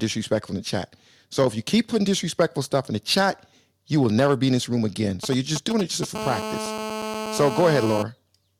disrespectful in the chat. So if you keep putting disrespectful stuff in the chat, you will never be in this room again. So you're just doing it just for practice. So go ahead, Laura.